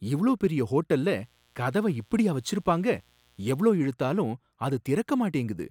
இவ்ளோ பெரிய ஹோட்டல்ல கதவ இப்படியா வச்சிருப்பாங்க! எவ்ளோ இழுத்தாலும் அது திறக்க மாட்டேங்குது.